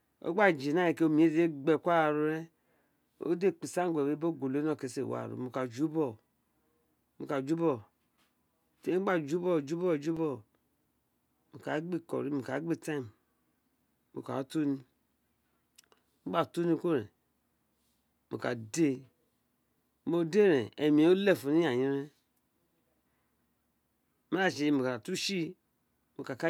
o gba jina ren ke omi dedi gbe ku araro ren o dr ekpo ekpusan guwe br ogolo we no kan mo ka ju bogh mo ka ju bogho temi gba ju bogho ju bogho juboghe mo ka gbi curry ma ka gbi thyme mo kaâ tu ni bi mo gba tu ni kuro ren mo ka di ee dr mo dr ēē ren emiro lefun ni yayin reeh ma tse mo ka tu tsi mo ka ka